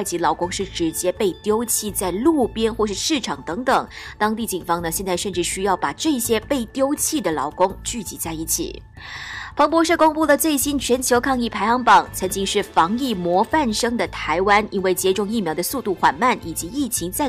籍劳工是直接被丢弃在路边或是市场等等。当地警方呢，现在甚至需要把这些被丢弃的劳工聚集在一起。彭博社公布的最新全球抗疫排行榜，曾经是防疫模范生的台湾，因为接种疫苗的速度缓慢以及疫情再